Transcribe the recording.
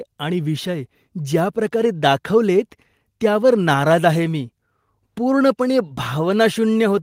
आणि विषय ज्या प्रकारे दाखवलेत त्यावर नाराज आहे मी. पूर्णपणे भावनाशून्य